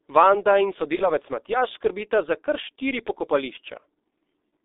Vanda in sodelavec Matjaž skrbita za kar štiri pokopališča.